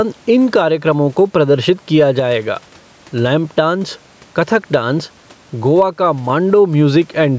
इन कार्यक्रमों को प्रदर्शित किया जाएगा lamp dance, Kathak dance, Goa का मांडो म्यूजिक एंड